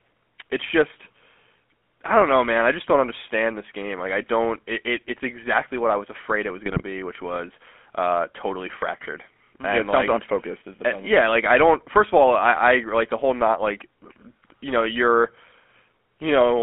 it's just. I don't know, man. I just don't understand this game. Like, I don't. It, it, it's exactly what I was afraid it was going to be, which was uh, totally fractured. Mm-hmm. And yeah, it like, sounds unfocused. Is the problem. yeah, like I don't. First of all, I, I like the whole not like, you know, you're you know,